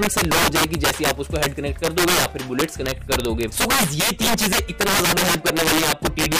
से लो हो जाएगी जैसे आप उसको हेड कनेक्ट कर दोगे या फिर बुलेट्स कनेक्ट कर दोगे सो गाइज ये तीन चीजें इतना ज्यादा हेल्प करने वाली हैं आपको टीडीएम